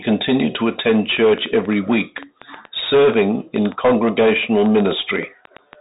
continued to attend church every week, serving in congregational ministry.